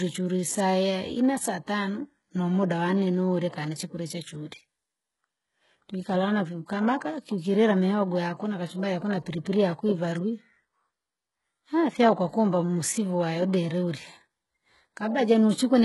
churi saa yeinne saa tano, nomuda wane nurya kana chakurya cha churi, twikala na vii ukamaka kiukilila mihogo yakuna kachumbari hakuna pilipili yakwivarwi. fye ukakumba musivo wayoderwa ulya, kabla jane uchiko